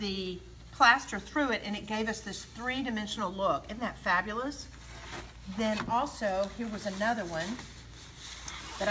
the plaster through it and it gave us this three-dimensional look. Isn't that fabulous? Then also, here was another one that